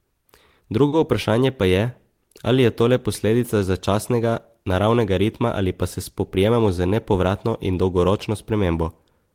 Drugo vprašanje pa je, ali je to le posledica začasnega, naravnega ritma ali pa se spoprijemamo z nepovratno in dolgoročno spremembo.